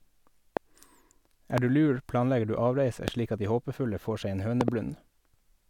Er du lur, planlegger du avreise slik at de håpefulle får seg en høneblund.